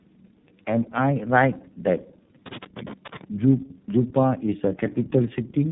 am I right that Juba is a capital city